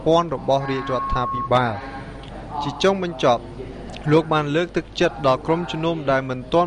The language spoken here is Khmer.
ព័ន្ធរបស់រាជរដ្ឋាភិបាលជាចុងបញ្ចប់លោកបានលើកទឹកចិត្តដល់ក្រុមជំនុំដែលមិនទាន